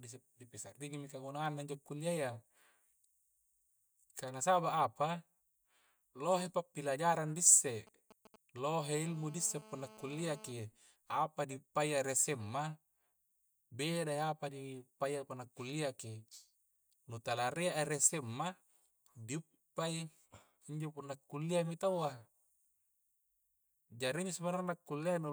ni pi sa'ringi kagunanna injo kullia a ya kah nasaba apa lohe papilajarang di isse, lohe inpo di isse punna kulliaki apa di guppai ri esemma beda di apai diguppai ya punna pakkuliaki nutala rie eresemma diuppai injo punna mi kulia taua. jari injo sebenarna akullia nu